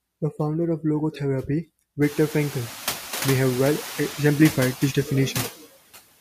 The founder of logotherapy, Viktor Frankl, may have well exemplified this definition.